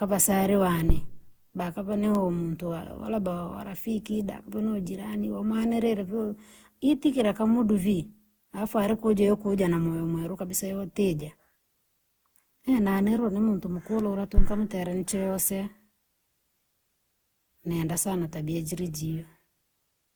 sarewane, bakava niyomuntu wa labda warafiki da vuno jirani wamwanilile vo itikira kamudu vii? Afu alikuja yokuja namoyo mweru kabisa yotija, nanilo nimuntu mukulula tunkamutele mche yose, menda sana tabia jiri jio.